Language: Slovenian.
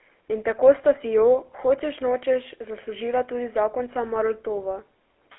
In tako sta si jo, hočeš nočeš, zaslužila tudi zakonca Maroltova.